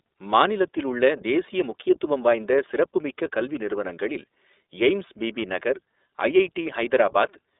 மாநிலத்தில் உள்ள தேசிய முக்கியத்துவம் வாய்ந்த சிறப்புமிக்க கல்வி நிறுவனங்களில் எய்ம்ஸ் பிபிநகர், ஐஐடி ஹைதராபாத்,